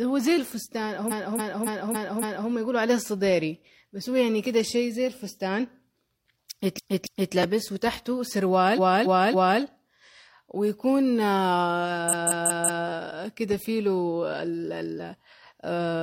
هو زي الفستان هم يقولوا عليه الصديري بس هو يعني كده شيء زي الفستان يتلبس وتحته سروال ويكون آه، كده فيله ال ال آه،